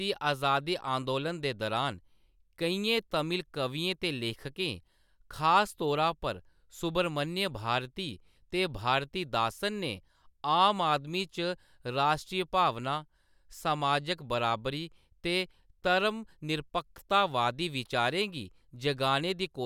अजादी अंदोलन दे दुरान, केइयें तमिल कवियें ते लेखकें, खास तौरा पर सुब्रमण्य भारती ते भारतीदासन, ने आम आदमी च राश्ट्री भावना, समाजक बराबरी ते धर्मनिरपक्खतावादी विचारें गी जगाने दी